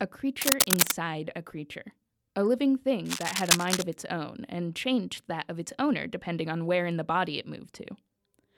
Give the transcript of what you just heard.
a creature inside a creature, a living thing that had a mind of its own and changed that of its owner depending on where in the body it moved to.